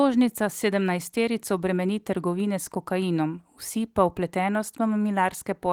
Obtožnica sedemnajsterico bremeni trgovine s kokainom, vsi pa vpletenost v mamilarske